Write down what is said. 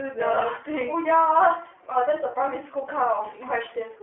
the oh ya ah uh that's a primary school kind of question